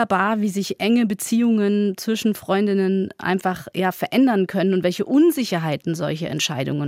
wie sich enge Beziehungen zwischen Freundinnen einfach ja, verändern können und welche Unsicherheiten solche Entscheidungen